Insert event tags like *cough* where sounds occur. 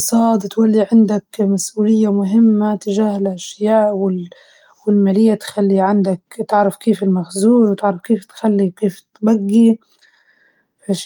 نكون واعيين كيف *hesitation* نديرو